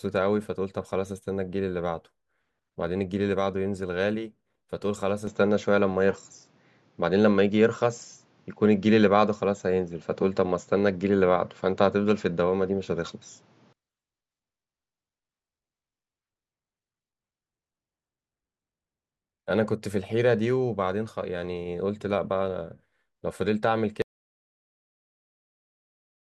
مبسوطة قوي فتقول طب خلاص استنى الجيل اللي بعده وبعدين الجيل اللي بعده ينزل غالي فتقول خلاص استنى شوية لما يرخص بعدين لما يجي يرخص يكون الجيل اللي بعده خلاص هينزل فتقول طب ما استنى الجيل اللي بعده فانت هتفضل في الدوامة دي مش هتخلص انا كنت في الحيرة دي وبعدين خ... يعني قلت لا بقى أنا لو فضلت اعمل كده كلها